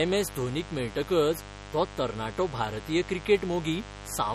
M. S धोनीक मेळटकच तो तरणाटो भारतीय क्रिकेट मोगी